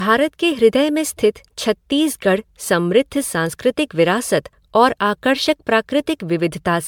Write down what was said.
भारत के हृदय में स्थित छत्तीसगढ़ समृद्ध सांस्कृतिक विरासत और आकर्षक प्राकृतिक विविधता